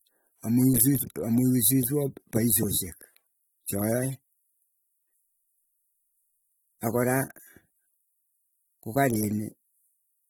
amuu amuu iwisiswoo poisyosiek choyoe ak kora ko kari ni...